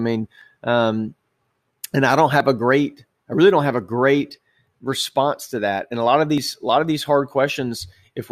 mean, um, and I don't have a great, I really don't have a great response to that. And a lot of these, a lot of these hard questions, if